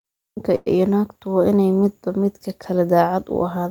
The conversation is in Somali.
Ninka iyo naagtu waa inay midba midka kale daacad u ahaadaan.